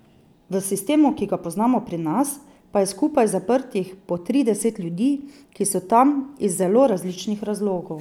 V sistemu, ki ga poznamo pri nas, pa je skupaj zaprtih po trideset ljudi, ki so tam iz zelo različnih razlogov.